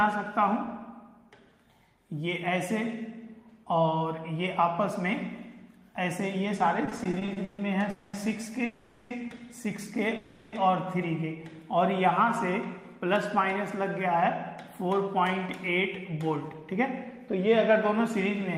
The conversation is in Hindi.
सकता हूँ ये ऐसे और ये आपस में ऐसे ये सारे सीरीज में हैं सिक्स के सिक्स के और थ्री के और यहाँ से प्लस माइनस लग गया है 4.8 वोल्ट ठीक है तो ये अगर दोनों सीरीज में